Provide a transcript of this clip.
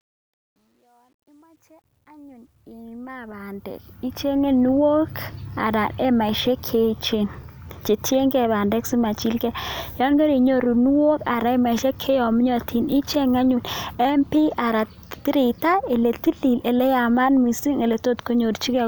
Yon imoche anyun imaa bandek, ichenge kuniok anan hemaishek che echen che tiengei bandek simachilkei, yon karinyoru kuniok anan hemaishek che yomyotin icheng anyun eng bii anan tireito ole tili ole yamat mising ole tot nyorchikei